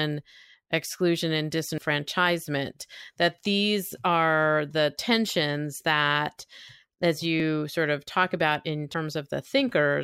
exclusion and disenfranchisement, that these are the tensions that, as you sort of talk about in terms of the thinkers,